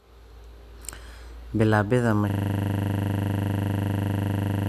Bilaabidda